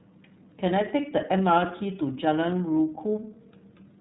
can I take the M R T to Jalan Rukam